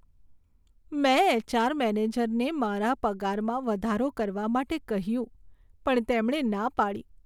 મેં એચ.આર. મેનેજરને મારા પગારમાં વધારો કરવા માટે કહ્યું પણ તેમણે ના પાડી.